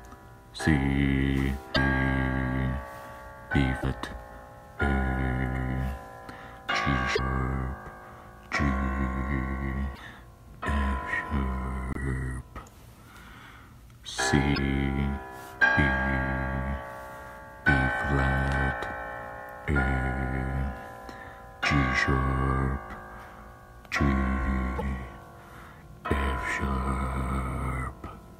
C, B flat, A, G sharp, G, F sharp, C. G sharp, G, F sharp,